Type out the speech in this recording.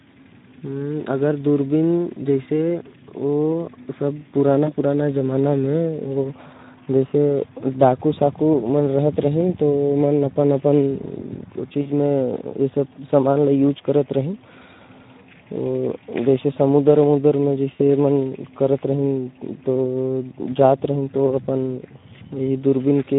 दूरबीन मन के पहिले सबसे ज्यादा इस्तेमाल डाकू मन करत रहिन। जेकर से ओमन दूर के चीज़ ल पास म बड़का बड़का देखत रहिन। दूरबीन म